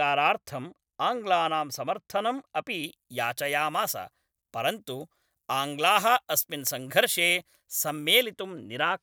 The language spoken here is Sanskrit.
प्रतीकारार्थं आङ्ग्लानां समर्थनम् अपि याचयामास, परन्तु आङ्ग्लाः अस्मिन् संघर्षे सम्मेलितुं